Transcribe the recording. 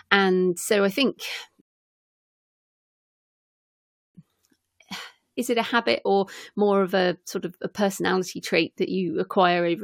and so i think is it a habit or more of a sort of a personality trait that you acquire over